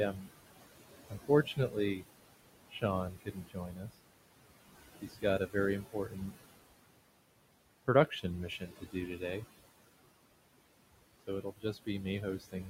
I'm unfortunately Sean couldn't join us. He's got a very important production mission to do today. So it'll just be me hosting